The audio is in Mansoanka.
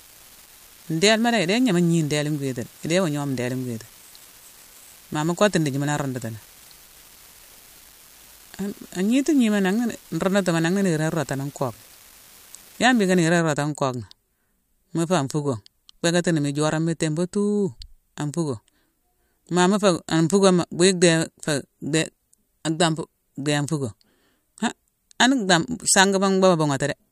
Ndéélma dan, idé ignama gni ndééle ngwiti; idé iwa gnome ndééle gwiti. Ma mu kottu ndithi mula rundutini. An-an ngniti ngnima nangh na-ni-rundutuma, nangh na niiroma irotane nkoghma. Yala mbhické niiroma irotane nkoghma? Mu fé an fuckon, bhéckatini mi jorama itéinbatuu an fuckon. Ma mu fé an fuckoma bhuiye dhé fé-dhé a dambu dhé an fuckon. Han-ani-dam-sagema mbhaba bunghati dé,